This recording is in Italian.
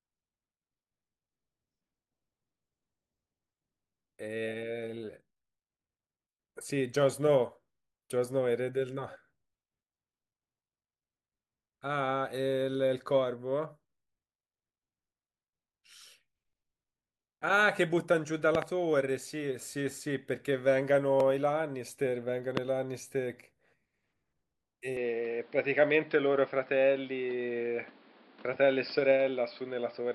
e il- sì, Jon Snow, Jon Snow, il re del no. Ah, e il, il corvo? Ah, che buttano giù dalla torre, sì, sì, sì, perché vengano i Lannister, vengano i Lannister. E praticamente loro fratelli, fratelli e sorella su nella torre